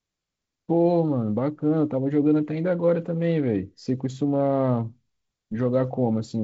Pô, mano, bacana. Eu tava jogando até ainda agora também, velho. Você costuma jogar como, assim?